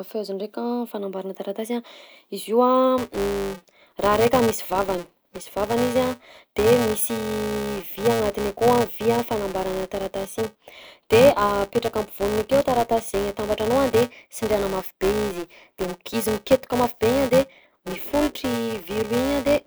agrafeuse ndraika am'fanambarana taratasy a: izy io a raha araika misy vavany, misy vavany izy a de misy vy agnatiny akao a, vy a fanambaragna taratasy igny de apetraka ampovoaniny taratasy zaigny atambatranao a de sindriana mafy be izy, de mik- izy miketoka mafy be igny a de mifolitr'i vy roy igny a de